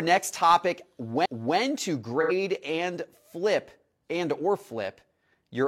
next topic when to grade and flip and or flip your